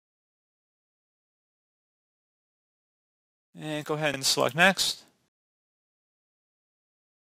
And go ahead and select next.